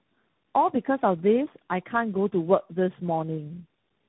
all because of this I can't go to work this morning